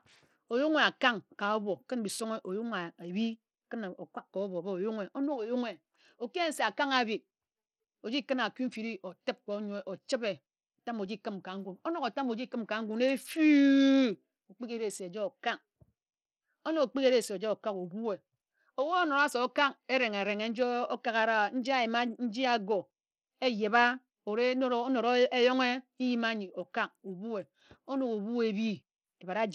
oyunghi akáng ka óbo okūn bi isonghe óyunghi ebi okún ka ōbo āba oyunghe ōnok onyunghe oki yen se akang abik oji kún akú ifiri otib ochibe otam oji kim ka ngún onok otam oji kim ka ngūn e fēw okpighi eresi eja okāk onōk okpighi eresi eja okāk obuē ebu ono a se okak eren erenghe njum nje okakara nje āyima nji agó eyeba ōre nód onód eyōnghe iyim anyi okāk obue onók óbui ēbi ebad aji